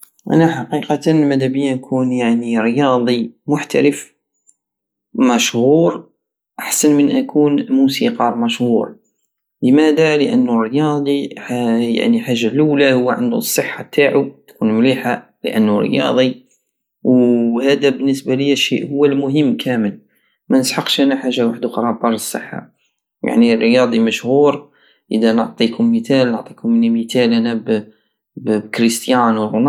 انا حقيقتا مدابية نكون رياضي محترف مشهور احسن من اكون موسيقار مشهور لمادا لانو الرياضي الحاجة اللولى هو عندو الصحة تاعو تكون مليحة لانو رياضي وهدا بالنسبة لية شيء هو المهم كامل مانسحقش انا حاجة وحدوخرى ابار الصحة يعني رياضي مشهور ادا نعطيكم ميتال نعطيكم ميتال انا ب- بكريستيانو